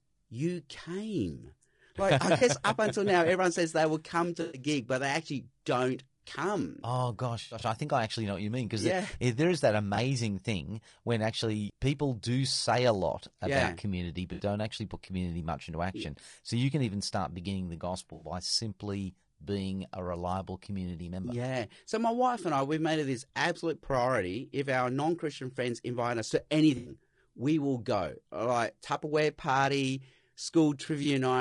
You came like I guess up until now, everyone says they will come to gig, but they actually don't come. Oh gosh, gosh, I think I actually know what you mean because yeah. there, there is that amazing thing when actually people do say a lot about yeah. community, but don't actually put community much into action. Yeah. So you can even start beginning the gospel by simply being a reliable community member. Yeah. So my wife and I, we've made it this absolute priority. If our non-Christian friends invite us to anything, we will go. Like Tupperware party, school trivia night